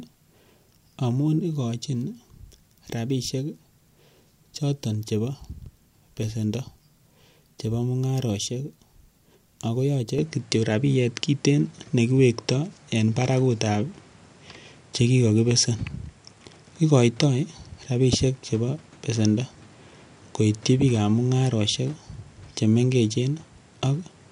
amun ikochin rapishek choton chebo besendo chebo mung'aroshek akoyochei kityo rapiet kitin nekiwektoi en barakutab chekikakibesen ikoitoi rapishek chebo besendo koityi biikab mung'aroshek chemengechen